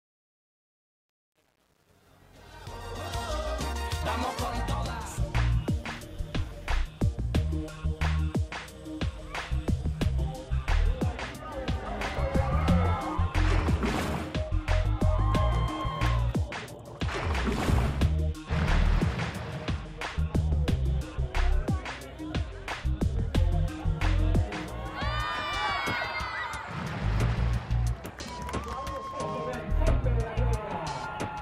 era ¿no? Vamos